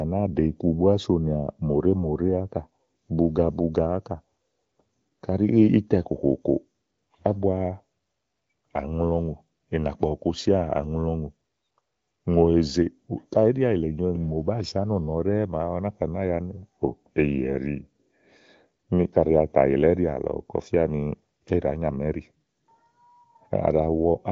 à nàáa ɖè iku búá sònìà mòɖèé mòɖèé ákà, buga buga ákà káɖi ni ítɛ kòkòòkòò ábua àŋlɔùŋò, ìnàkpɔ̀ ɔ̀ku si ányia àŋlɔùŋò, ùŋò èzè kaɖi íɖìayì lɛ̀ zìiwɛ mò bàáa zè ánɔ̀ nɔ ɖɛ́ɛ màa ɔwɔ náka nàáa ya ɖɛ́ɛ, ò, éyi ɛɖíi. úni kayi àtà yìlɛ̀ íɖì àlɔ kɔ fía ni ée ɖàá nyamà íɖì, à ɖa wɔ